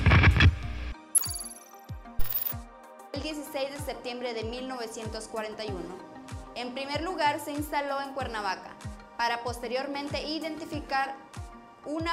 El 16 de septiembre de 1941. En primer lugar, se instaló en Cuernavaca, para posteriormente identificar una